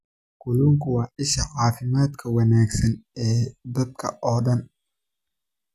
Kalluunku waa isha caafimaadka wanaagsan ee dadka oo dhan.